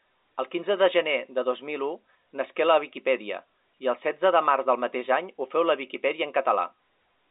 El quinze de gener de dos mil u nasqué la Viquipèdia i el setze de març del mateix any ho féu la Viquipèdia en català.